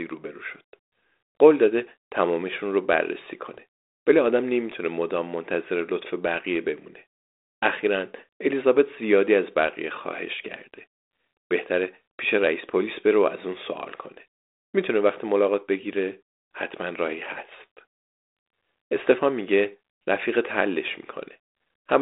روبرو شد قول داده تمامشون رو بررسی کنه ولی آدم نمیتونه مدام منتظر لطف بقیه بمونه اخیرا الیزابت زیادی از بقیه خواهش کرده بهتره پیش رئیس پلیس بره و از اون سوال کنه میتونه وقت ملاقات بگیره حتما راهی هست استفان میگه رفیق تلش میکنه همونی